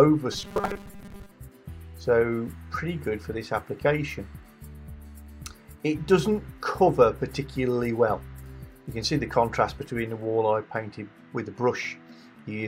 overspray. So pretty good for this application. It doesn't cover particularly well. You can see the contrast between the wall I painted with a brush years